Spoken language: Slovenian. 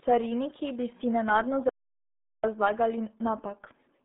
Cariniki bi si nenadno razlagali napak.